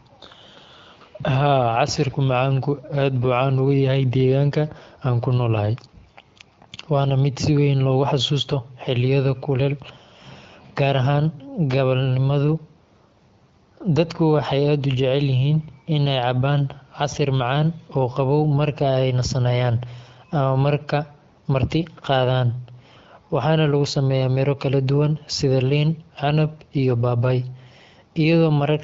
Haa, casirka macaanku aad buu caan uga yahay deegaanka aan ku noolahay, waana mid si weyn loogu xasuusto xilliyada kulul, gaar ahaan galabnimada. Dadku waxay aad u jecel yihiin in ay cabbaan casir macaan oo qabow marka ay nasanayaan ama marti qaadaan. Waxaana lagu sameeyaa miro kala duwan sida liin, canab, iyo babaay, iyadoo mararka